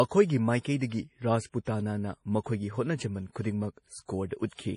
ꯃꯈꯣꯏꯒꯤ ꯃꯥꯏꯀꯩꯗꯒꯤ ꯔꯥꯖꯄꯨꯇꯥꯅꯥꯅ ꯃꯈꯣꯏꯒꯤ ꯍꯣꯠꯅꯖꯃꯟ ꯈꯨꯗꯤꯡꯃꯛ ꯁ꯭ꯀꯣꯔꯗ ꯎꯠꯈꯤ꯫